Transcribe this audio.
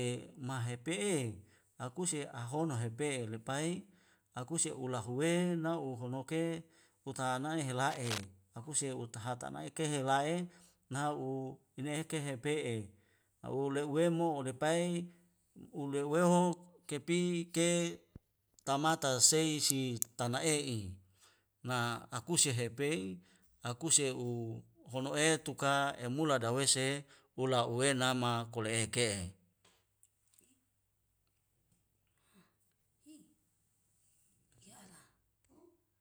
e mahepe'e akuse ahona ehe lepai akuse ula huwe na u'hono ke utahan nai hela'e akuse utahata nai kehel lahe na'u ineheke hepe'e au u le'uwei mo u lepai u leuweok kepi ke tamata sei si tana ei'i na akuse hepei akuse u hono'e tuka emula dawese ula uwenama kule eke'e